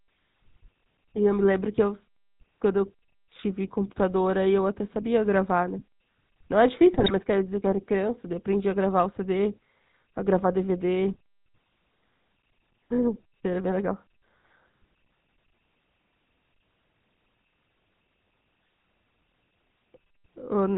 E eu me lembro que eu, quando eu tive computador, aí eu até sabia gravar, né? Não é difícil, né? Mas quero dizer que eu era criança, daí aprendi a gravar o CD, a gravar DVD, era bem legal. O